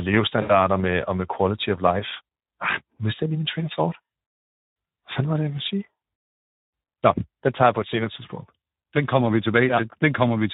levestandarder med, og med quality of life. Ah, mistede jeg lige min train of thought? Hvad fanden var det, jeg ville sige? Nå, den tager jeg på et senere tidspunkt. Den kommer vi tilbage ja. til. Den kommer vi